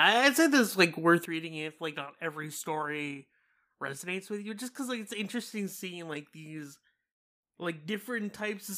yeah, I'd say this like worth reading if like not every story resonates with you, just because like it's interesting seeing like these like different types of